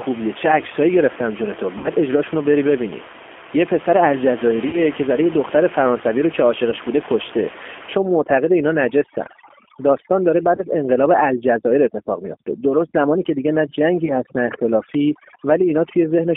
خوبیه چه عکسایی گرفتم جون تو بعد اجراشون رو بری ببینی یه پسر الجزایریه که زده یه دختر فرانسوی رو که عاشقش بوده کشته چون معتقد اینا نجسن داستان داره بعد از انقلاب الجزایر اتفاق میافته درست زمانی که دیگه نه جنگی هست نه اختلافی ولی اینا توی ذهنشون